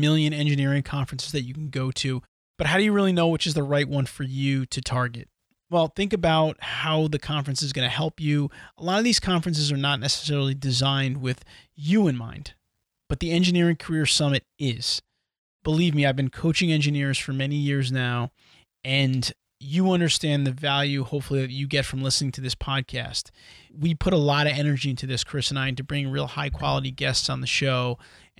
million engineering conferences that you can go to, but how do you really know which is the right one for you to target? Well, think about how the conference is going to help you. A lot of these conferences are not necessarily designed with you in mind, but the Engineering Career Summit is. Believe me, I've been coaching engineers for many years now, and you understand the value, hopefully, that you get from listening to this podcast. We put a lot of energy into this, Chris and I, to bring real high quality guests on the show